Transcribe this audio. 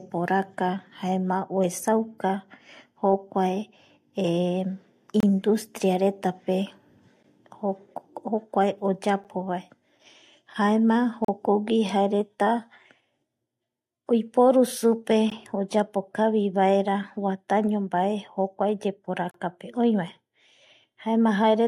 yeporaka jaema oesauka jokuae industriaretape jokuae oyapo vae, jaema jokogui jareta oiporu supe oyapokavivaera oataño mbae jokuae yeporakape oivae jaema